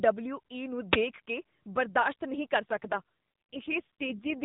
WWE. ਨੂੰ ਦੇਖ ਕੇ ਬਰਦਾਸ਼ਤ ਨਹੀਂ ਕਰ ਸਕਦਾ। ਇਹ ਸਟੇਜੀ